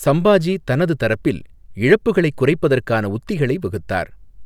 சம்பாஜி தனது தரப்பில் இழப்புகளைக் குறைப்பதற்கான உத்திகளை வகுத்தார்.